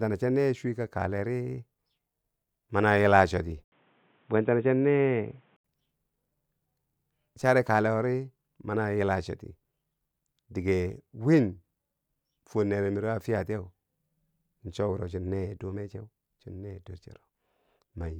cha neye chweka kalekri mania yila choti, bwentano cha neye chari kalekwori mari a yila choti dige win fwor neret miro a fiya tiyeu cho wuro chouneye dume cheu chon neye dor chero, man